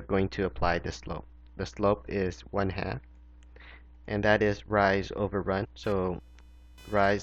going to apply the slope. The slope is 1 half and that is rise over run. So rise